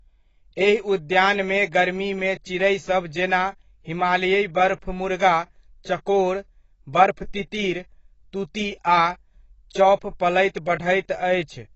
एहि उद्यानमे गर्मीमे चिड़ैसभ जेना, हिमालयी बर्फमुर्गा, चकोर, बर्फ तितिर, तूती आ चॉफ पलैत बढ़ैत अछि।